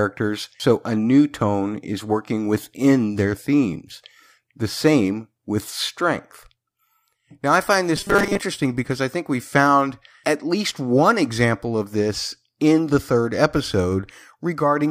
characters, so a new tone is working within their themes. The same with strength. Now, I find this very interesting because I think we found at least one example of this in the third episode regarding